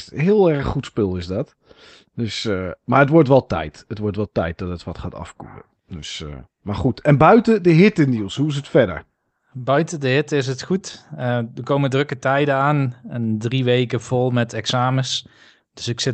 Heel erg goed spul is dat. Dus, eh, maar het wordt wel tijd. Het wordt wel tijd dat het wat gaat afkoelen. Dus, eh, maar goed. En buiten de hitte, Niels, hoe is het verder? Buiten de hitte is het goed. Eh, er komen drukke tijden aan. En drie weken vol met examens. Dus ik zit